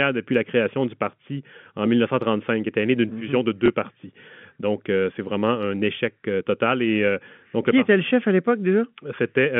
depuis la création du parti en 1935, qui était née d'une mhm. fusion de deux partis. Donc, euh, c'est vraiment un échec euh, total. Et, euh, donc, qui était le chef à l'époque déjà? C'était